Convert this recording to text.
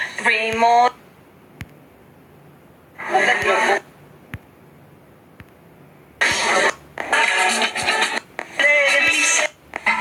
Three more